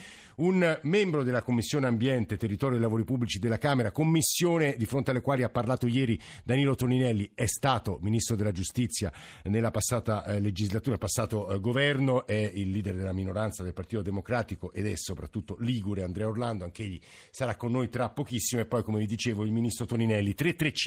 un membro della Commissione Ambiente, Territorio e Lavori Pubblici della Camera, commissione di fronte alle quali ha parlato ieri Danilo Toninelli, è stato Ministro della Giustizia nella passata eh, legislatura, passato eh, governo, è il leader della minoranza del Partito Democratico ed è soprattutto Ligure, Andrea Orlando, anche egli sarà con noi tra pochissimo e poi come vi dicevo il Ministro Toninelli 335